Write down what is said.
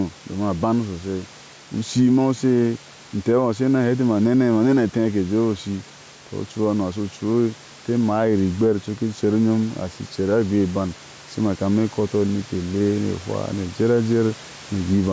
domin a ban so sai. ushi ma usheye. ntɛ iŋo ashei ni a hɛti ma nene manene atei nike jeyi ushi tɔ ocu hano, a shi ocui, te maa yir igber coki icer nyom ashi icer a gui iban shema ha kami ekotɔ ni ke lenie hwa, ni jer a jer ni e gui iban